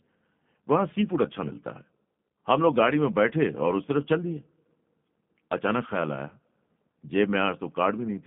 वहां sea food अच्छा मिलता है हम लोग गाड़ी में बैठे और उस तरफ चल दिए अचानक ख्याल आया जेब में आज तो कार्ड भी नहीं